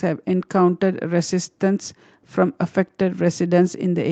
have encountered resistance from affected residents in the